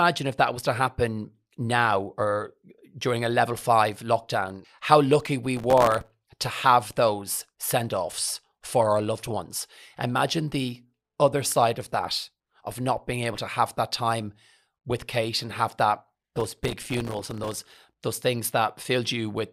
imagine if that was to happen now or during a level five lockdown, how lucky we were to have those send offs for our loved ones? Imagine the other side of that, of not being able to have that time with Kate and have that those big funerals and those those things that filled you with,